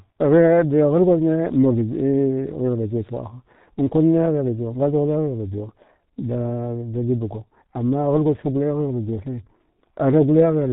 eh daigharguzne ghighda juwach ghuwa. a ha nkunde ghighda juwa ngathaghure ghighda juwa da daja buka amma gharguzha gole ghighda juwa sane ragole ghighda